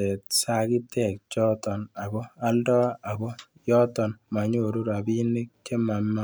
sagitek choto ago alda ako yoto menyoru robinik chemamagatin